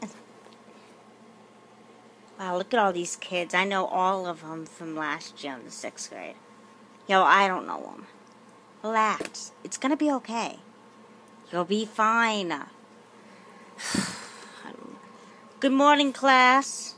wow, look at all these kids. I know all of them from last year in the sixth grade. Yo, I don't know them. Relax. It's gonna be okay. You'll be fine. Good morning, class.